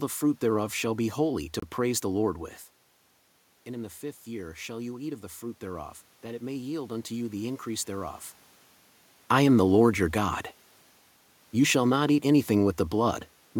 the fruit thereof shall be holy to praise the Lord with and in the fifth year shall you eat of the fruit thereof, that it may yield unto you the increase thereof. I am the Lord your God. You shall not eat anything with the blood,